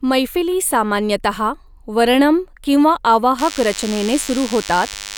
मैफिली सामान्यतहा वर्णम किंवा आवाहक रचनेने सुरू होतात